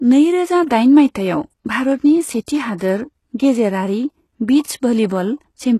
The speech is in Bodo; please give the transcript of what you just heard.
नैरोजा दाइन मायथाइयाव भारतनि सेथि हादोर गेजेरारि बीच भलीबल